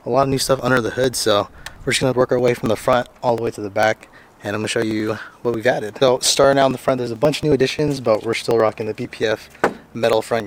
a lot of new stuff under the hood. So we're just going to work our way from the front all the way to the back. And I'm going to show you what we've added. So starting out in the front, there's a bunch of new additions, but we're still rocking the BPF metal front